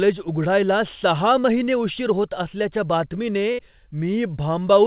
college उघडायला सहा महिने उशीर होत असल्याच्या बातमीने मी भांबावून